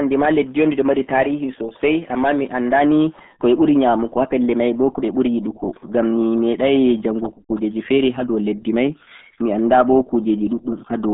hanndi ma leddi on di ɗo mari taarihi soosay, ammaaa ni mi annda ko ɓe ɓuri nyaamugo ha pelle may boo ko ɓe ɓuri yiɗugo ngam mi meeɗay njanngu kuujeeeji feere ha dow leddi may, mi anndabo kuujeeeji ɗuɗɗum ha dow